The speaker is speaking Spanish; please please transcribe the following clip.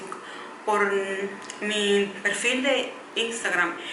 por mi perfil de Instagram.